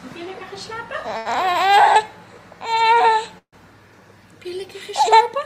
Heb je lekker geslapen? Ah.